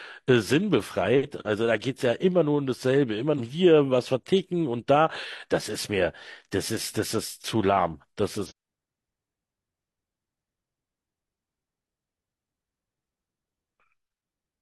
äh, sinnbefreit. Also da geht's ja immer nur um dasselbe, immer hier was verticken und da. Das ist mir, das ist, das ist zu lahm. Das ist